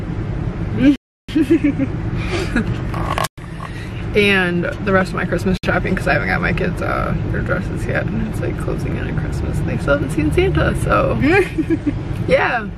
and the rest of my Christmas shopping because I haven't got my kids uh, their dresses yet and it's like closing in on Christmas and they still haven't seen Santa so yeah